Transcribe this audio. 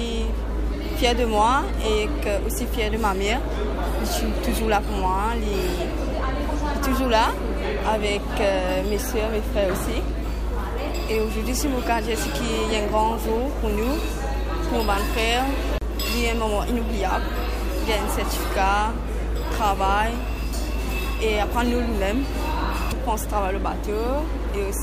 fière de moi et aussi fière de ma mère. Je suis toujours là pour moi. toujours là avec euh, mes soeurs, mes frères aussi. Et aujourd'hui, c'est mon cas, c'est qu'il y un grand jour pour nous, pour mon frère. Il y un moment inoubliable. Il y un certificat, travail. Et après, nous, mêmes on pense travailler au bateau et aussi